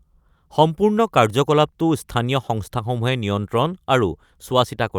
সম্পূৰ্ণ কাৰ্য্যকলাপটো স্থানীয় সংস্থাসমূহে নিয়ন্ত্ৰণ আৰু চোৱা-চিতা